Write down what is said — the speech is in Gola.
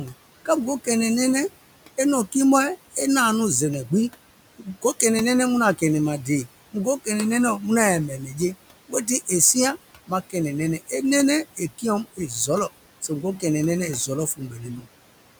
mùìŋ, mùŋ go kɛ̀ɛ̀nɛ̀ŋ nɛɛnɛŋ, e nɔ̀ŋ kii mɔ̀ɛ̀ e naȧŋ nɔŋ zɛ̀nɛ̀ŋ gbiŋ, mùŋ go kɛ̀ɛ̀nɛ̀ŋ nɛɛnɛŋ muŋ naȧŋ kɛ̀ɛ̀nɛ̀ŋ mȧŋ dèè, mùŋ go kɛ̀ɛ̀nɛ̀ŋ nɛɛnɛŋ muŋ naȧŋ yɛ̀mɛ̀ nɛ̀ŋje, weètii è siaŋ maŋ kɛ̀ɛ̀nɛ̀ŋ nɛɛnɛŋ, e nɛɛnɛŋ è kiɛ̀ùm e zɔlɔ̀, mùŋ go kɛ̀ɛ̀nɛ̀ŋ nɛɛnɛŋ e zɔlɔ̀ fòum ɓɛ̀nɛ̀ŋ nɔ̀ŋ.